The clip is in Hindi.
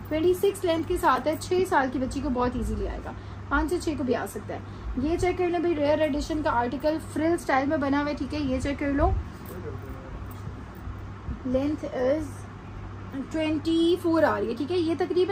ट्वेंटी सिक्स लेंथ के साथ है छः साल की बच्ची को बहुत ईजीली आएगा पाँच से छः को भी आ सकता है ये चेक कर लो भाई रेयर एडिशन का आर्टिकल फ्रिल स्टाइल में बना हुआ है ठीक है ये चेक कर लो लेंथ इज ट्वेंटी फोर आ रही है ठीक है ये तकरीबन